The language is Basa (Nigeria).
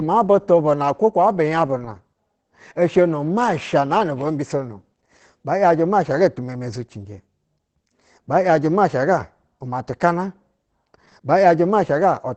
ma butu na kwo kaa binya bu na namɛ nu masha naa na bo mbisono. Ba ‘yajɛ masha gatu meme zucinje. Ba ‘yajɛ masha ga u matikana, ba ‘yajɛ masha ga utu